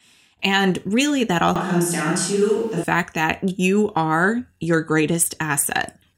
And really, that all comes down to the fact that you are your greatest asset